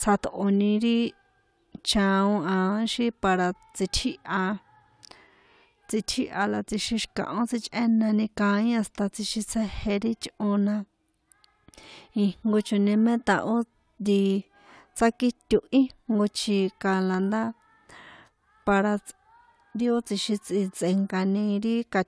tajstꞌoni ri chaon an ixi para tsꞌitjíha tsꞌitjíha la tsjixin xi̱kahón sichꞌéna kaín hasta tsjixin tsjéje̱ ri ichꞌo na ijnkochoni mé ta ó tsákito íjnko chika la ndá para tsꞌ ri ó tjxin tsꞌe̱nkani ri ka̱t